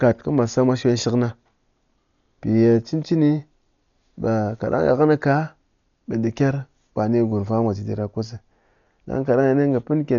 kat ko mwa se nshɨk na, mpi ye cɨn cɨni ɓ kaɗang gha kɨ nɨka ɓe dakyir ɓa ni gurm fa mwa mwá ji ɗer gha kus, ɗang yaɗang kɨ pɨn ken